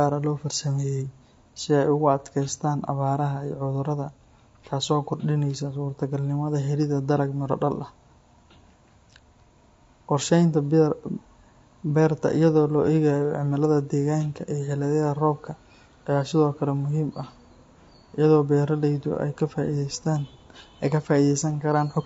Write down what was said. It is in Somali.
gaar ah loo farsameeyey si ay ugu adkaystaan abaaraha iyo cudurrada, taasoo kordhinaysa suurtagalnimada helidda dalag miro dhal ah. Qorsheynta beerta iyadoo loo eegayo cimillada deegaanka iyo xilliyada roobka ayaa sidoo kale muhiim ah, iyadoo beeraleydu ay ka faa'iideysan karaan